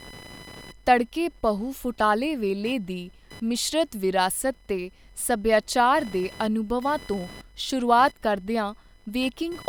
ਤੜਕੇ ਪਹੁ ਫੁਟਾਲੇ ਵੇਲੇ ਦੀ ਮਿਸ਼ਰਤ ਵਿਰਾਸਤ ਤੇ ਸੱਭਿਆਚਾਰ ਦੇ ਅਨੁਭਵਾਂ ਤੋਂ ਸ਼ੁਰੂਆਤ ਕਰਦਿਆਂ ਵੇਕਿੰਗ